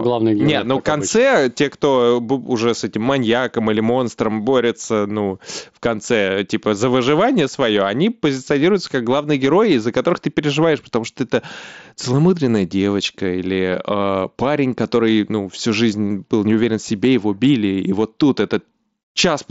главной героя. Нет, ну в конце обычно. те, кто уже с этим маньяком или монстром борется, ну, в конце, типа, за выживание свое, они позиционируются как главные герои, из-за которых ты переживаешь, потому что это целомудренная девочка или э, парень, который, ну, всю жизнь был не уверен в себе, его били, и вот тут этот час